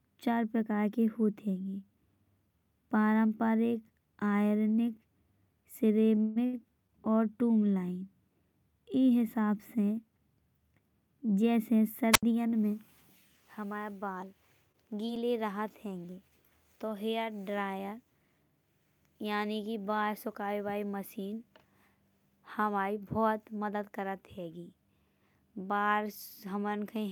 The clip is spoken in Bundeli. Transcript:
चार प्रकार के होत हैंगे। परंपरिक, आयोनिक, सिरैमिक और टूललाइन। ई हिसाब से जैसे सर्दियन में हमारे बार गीले रहत हैंगे तो हेयरड्रायर यानी कि बार सुखाये वाली मशीन हमारी बहुत मदद करत हैंगी। बार हमन के